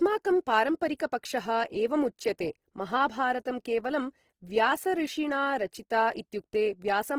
अस्माकं पारम्परिकपक्षः एवम् उच्यते महाभारतं केवलं व्यासऋषिणा रचिता इत्युक्ते